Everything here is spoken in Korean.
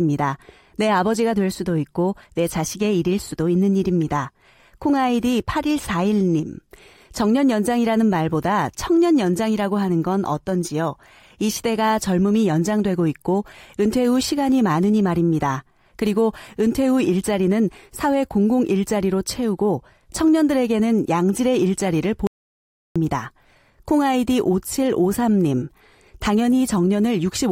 같습니다. 내 아버지가 될 수도 있고 내 자식의 일일 수도 있는 일입니다. 콩아이디 8141님. 정년 연장이라는 말보다 청년 연장이라고 하는 건 어떤지요? 이 시대가 젊음이 연장되고 있고 은퇴 후 시간이 많으니 말입니다. 그리고 은퇴 후 일자리는 사회 공공 일자리로 채우고 청년들에게는 양질의 일자리를 합니다. 콩아이디 5753님. 당연히 정년을